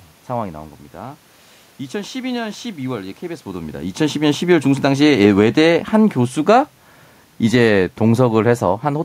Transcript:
상황이 나온 겁니다. 2012년 12월 이제 KBS 보도입니다. 2012년 12월 중순 당시에 예, 외대 한 교수가 이제 동석을 해서 한